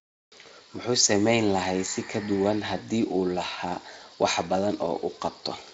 muxuu samayn lahaa si ka duwan, haddii uu lahaa wax badan oo uu qabto.